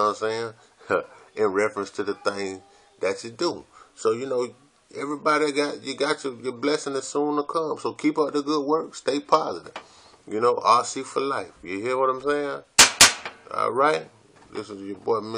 know what I'm saying? In reference to the thing that you do. So, you know, everybody got you got your, your blessing is soon to come. So keep up the good work. Stay positive. You know, RC for life. You hear what I'm saying? All right. This is your boy